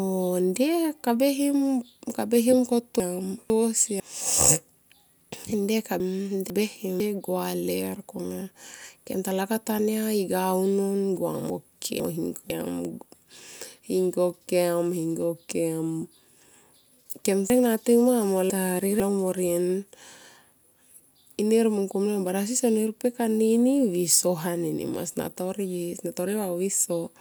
mo nde kabe him koto siam nde kabe him nde gua ler komia. Kem talakap tania iga unun gua mo himkok kem himkok kem himkok kem. Kem ta rireng nating ma mo valong morieng, imungkone barasi son nir rpek anini viso han enima sona torie va viso.